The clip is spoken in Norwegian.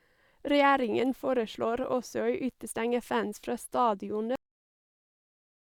Regjeringen foreslår også å utestenge fans fra stadioner